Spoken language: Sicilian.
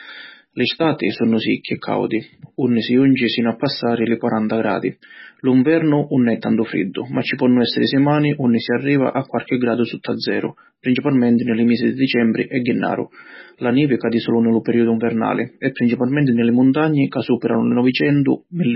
Li stati sunnu sicchi e caudi unni si junci sinu a passari li quaranta gradi. Lu nvernu ‘un è tantu friddu ma ci ponnu essiri simani unni si arriva a quarchi gradu sutta zeru, principalmenti ni li misi di dicembri e jinnaru. La nivi cadi sulu ni lu periodu nvernali e principalmenti ni li muntagni ca superanu li novicentu - milli